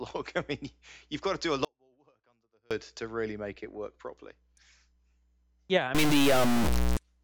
blog. I mean, you've got to do a hood to really make it work properly. Yeah, I mean the um,